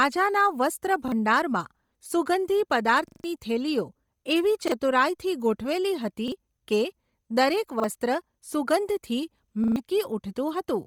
રાજાના વસ્ત્રભંડારમાં, સુગંધી પદાર્થની થેલીઓ, એવી ચતુરાઈથી ગોઠવેલી હતી, કે, દરેક વસ્ત્ર, સુગંધથી, મહેકી ઊઠતું હતું.